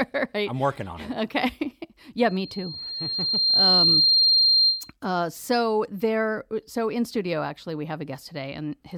right? I'm working on it. Okay. yeah, me too. um, uh, so there, so in studio, actually, we have a guest today, and his